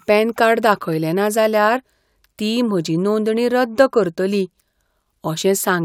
pan card दाखयलें ना जाल्यार ती म्हजी नोंदणी रद्द करतली अशें सांगलें